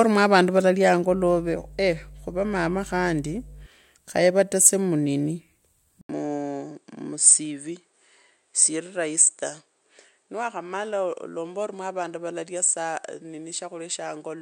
mwe avandu valalya angolove eeh! Khuva mama khandi khaye vatese munini muu cu siri raisi ta niwakhamala alombo mwavandu valalga saa nini shakhulya shaa